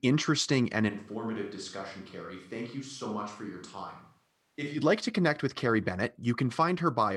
interesting and informative discussion, Carrie. Thank you so much for your time. If you'd like to connect with Carrie Bennett, you can find her bio